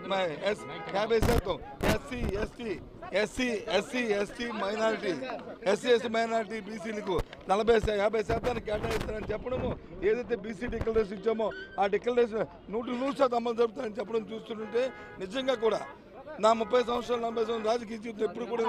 मैं ఎస్ యాభై శాతం ఎస్సీ हूँ SC SC ST minority SC ST minority బీసీలకు నలభై యాభై శాతాన్ని కేటాయిస్తారని చెప్పడము ఏదైతే బీసీ డిక్లరేషన్ ఇచ్చామో ఆ డిక్లరేషన్ నూటి నూరు శాతం అమలు జరుపుతారని చెప్పడం చూస్తుంటే నిజంగా కూడా నా ముప్పై సంవత్సరాలు నలభై సంవత్సరాలు రాజకీయ జీవితం ఎప్పుడు కూడా